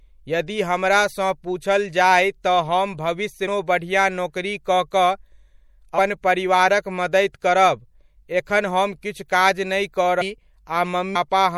यदि हमरा सॅं पुछल जाय तऽ हम भविष्यमे कोनो बढ़िऑं नौकरी कऽ कऽ अपन परिवारक मदति करब, एखन हम किछु काज नहि कऽ आ मम्मी पापा